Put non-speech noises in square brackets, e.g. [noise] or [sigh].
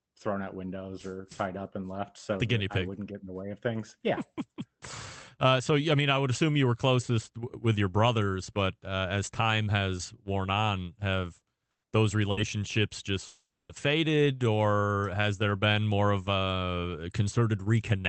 thrown out windows or tied up and left so the guinea pig. I wouldn't get in the way of things. Yeah. [laughs] Uh, so, I mean, I would assume you were closest w- with your brothers, but uh, as time has worn on, have those relationships just of faded, or has there been more of a concerted reconnection